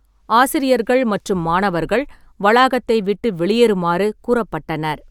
ஆசிரியர்கள் மற்றும் மாணவர்கள் வளாகத்தை விட்டு வெளியேறுமாறு கூறப்பட்டனர்.